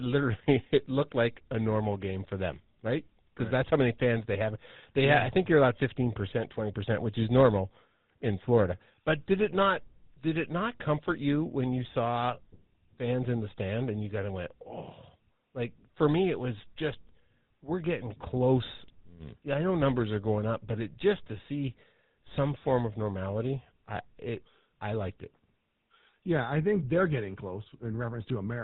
literally it looked like a normal game for them, right? Because right. that's how many fans they have. They, yeah. I think, you're allowed fifteen percent, twenty percent, which is normal in Florida. But did it not? Did it not comfort you when you saw fans in the stand and you kind of went, oh, like for me, it was just we're getting close. Mm. Yeah, I know numbers are going up, but it just to see some form of normality, I it I liked it. Yeah, I think they're getting close in reference to